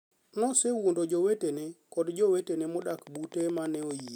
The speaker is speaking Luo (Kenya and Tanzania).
ne osewuondo jowetene kod jowetene modak bute ma ne oyie.